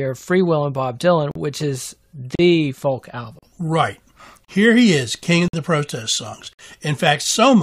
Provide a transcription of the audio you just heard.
year freewheelin' bob dylan which is the folk album right here he is king of the protest songs in fact so